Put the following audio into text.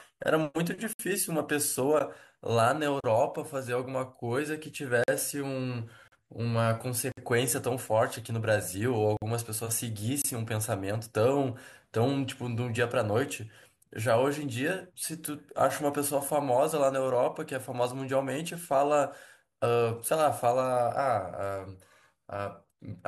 era muito difícil uma pessoa lá na Europa fazer alguma coisa que tivesse um, uma consequência tão forte aqui no Brasil, ou algumas pessoas seguissem um pensamento tão, tão, tipo, de um dia para noite. Já hoje em dia, se tu acha uma pessoa famosa lá na Europa, que é famosa mundialmente, fala, ah, sei lá, fala, ah, ah, ah,